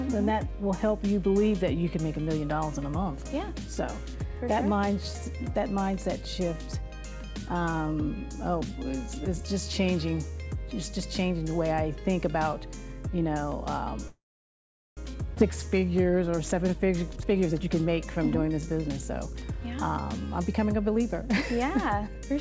mm -hmm. then that will help you believe that you can make a million dollars in a month. Yeah. So that sure. mind that mindset shift um, oh it's, it's, just changing, it's just changing the way I think about you know. Um, six figures or seven figures that you can make from mm -hmm. doing this business. So yeah. um, I'm becoming a believer. yeah, for